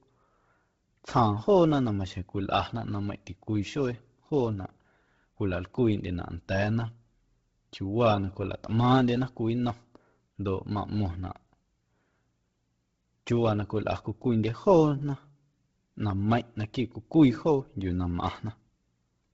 tsjaaⁿ joona na maxjeⁿ cwilꞌana ꞌnaⁿmeiⁿꞌ ticwii xuee joonaꞌ cwilalcwiiꞌndyenaꞌ nda̱a̱na chiuuwaa na cwilatꞌmaaⁿꞌndyena cwii nnom ndoꞌ maꞌmo̱ⁿnaꞌ chiuuwaa na cwilꞌa cwii cwiindye joona ꞌnaⁿmeiⁿꞌ naquiiꞌ cwii cwii joo yuu na mꞌaⁿna.